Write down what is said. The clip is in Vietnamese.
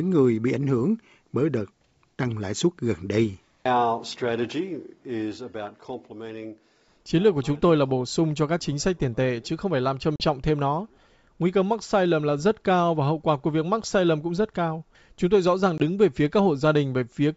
người bị ảnh hưởng bởi đợt tăng lãi suất gần đây. Chiến lược của chúng tôi là bổ sung cho các chính sách tiền tệ chứ không phải làm trầm trọng thêm nó. Nguy cơ mắc sai lầm là rất cao và hậu quả của việc mắc sai lầm cũng rất cao. Chúng tôi rõ ràng đứng về phía các hộ gia đình, về phía